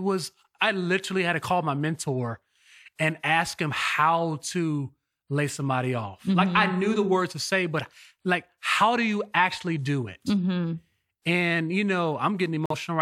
was I literally had to call my mentor and ask him how to lay somebody off. Mm-hmm. Like I knew the words to say, but like, how do you actually do it? Mm-hmm. And you know, I'm getting emotional